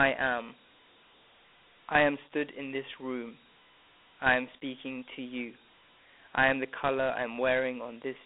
I am. I am stood in this room. I am speaking to you. I am the color I am wearing on this